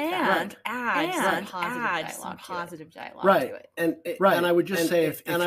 that and right. add some positive dialogue to it. Right. And and I